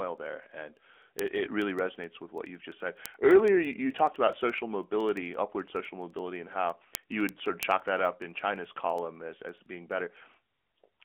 there, and it, it really resonates with what you've just said earlier. You, you talked about social mobility, upward social mobility, and how you would sort of chalk that up in China's column as as being better.